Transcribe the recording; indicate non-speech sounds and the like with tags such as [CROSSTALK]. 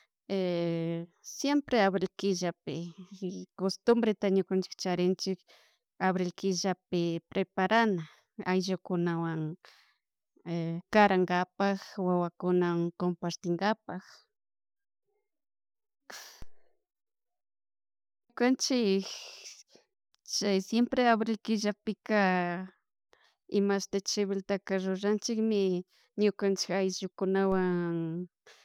[HESITATION] siempre abril killapi costumbreta ñukanchik charinchik abril killapi preparana ayllukunawan [HESITATION] karankapak wawakunan compartinkapak [HESITATION] kunchik chay simpre abril killa pika imashta chiwiltaka ruranchikmi ñukanchik ayllukunawan